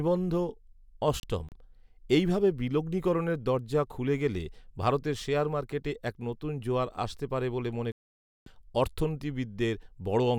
নিবন্ধ অষ্টম, এই ভাবে বিলগ্নিকরণের দরজা খুলে গেলে ভারতের শেয়ার মার্কেটে এক নতুন জোয়ার আসতে পারে বলে মনে অর্থনীতিবিদদের বড়